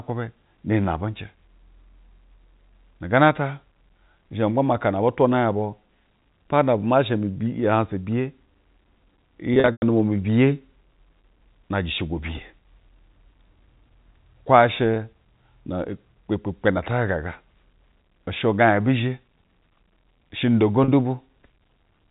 kwube ni iyi ne abɛ njɛ. Nu gana ata. I zheme ma gba maa akana aby twa na nyabu, pana masha mu bi, ahansa biye. Ki iyago n-ndumwa mi biye. Na jeshegwa biye. Kwa yaa she ne ekpakpa na ata gegaga ishe ugaij ebi zhe, ishe nu da ugondu bu,